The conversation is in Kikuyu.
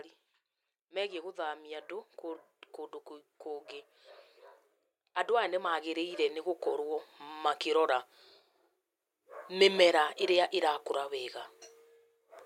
megĩi gũthamia andũ, kũndũ kũngĩ. Andũ aya nĩ maagĩrĩire nĩ gũkorwo makĩrora, mĩmera irĩa ĩrakũra wega.